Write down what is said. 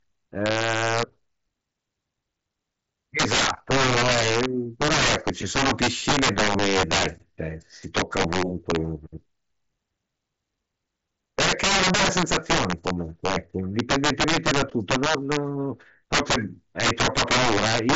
Eh, Esatto, eh, però ecco, ci sono piscine dove, dai, eh, si tocca ovunque, perché è una bella sensazione comunque, ecco, indipendentemente da tutto. Non- non- forse hai troppa paura,